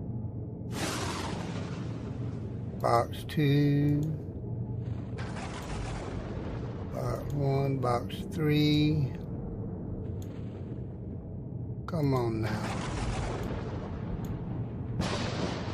Box two. Box one, box three. Come on now.